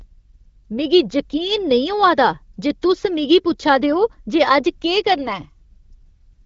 मिगी जकीन नेईं होआ दा जे तुस मिगी पुच्छा दे ओ जे अज्ज केह् करना ऐ।